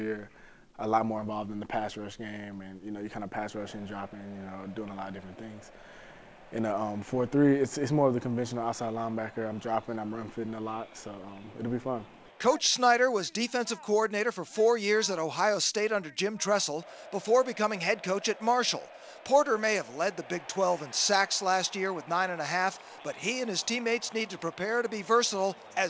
year, a lot more involved in the pass rush game, and you know you kind of pass rushing, dropping, you know, doing a lot of different things in a um, 4 3. It's, it's more of the conventional outside linebacker. I'm dropping, I'm run fitting a lot, so um, it'll be fun. Coach Snyder was defensive coordinator for four years at Ohio State under Jim Tressel before becoming head coach at Marshall. Porter may have led the Big 12 in sacks last year with nine and a half, but he and his teammates need to prepare to be versatile as